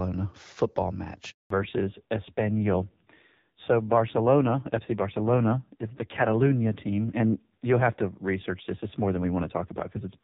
football match versus Espanyol. So, Barcelona, FC Barcelona, is the Catalonia team. And you'll have to research this. It's more than we want to talk about because it's